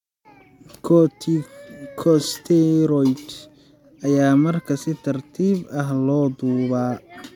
Corticosteroids ayaa markaa si tartiib ah loo duubaa.